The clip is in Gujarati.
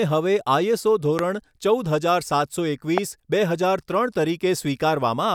હવે આઈએસઓ ધોરણ ચૌદ હજાર સાતસો એકવીસ બે હજાર ત્રણ તરીકે સ્વીકારવામાં